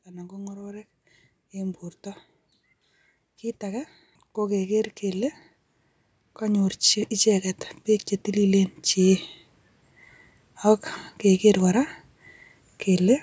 anan ko ngororiet en bortoo. Kitage ko kegeer kele konyoor icheket beek chetilillen cheyee, ak kegeer kora kele